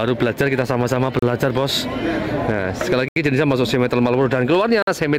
baru belajar kita sama-sama belajar bos nah sekali lagi jenisnya masuk semetal malu dan keluarnya